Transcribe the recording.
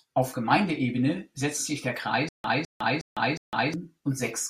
Auf Gemeindeebene setzt sich der Kreis und sechs